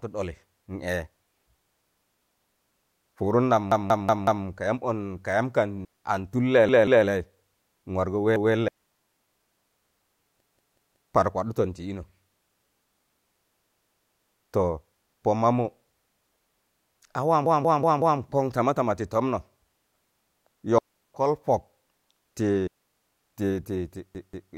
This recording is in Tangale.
ɗọlị n ẹẹ pụụdụn nam ka yam ọn ka yam ang tul lẹlẹị n wargọ wẹẹn par kwaɗụtọn tụ ịnọ to pọ mamụ a waam kọng tamatama tị tọmnọ kọl pok ti- ti- ti- ti-